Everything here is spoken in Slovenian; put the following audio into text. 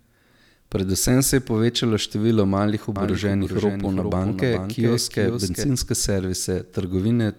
Predvsem se je povečalo število malih oboroženih ropov na banke, kioske, bencinske servise, trgovine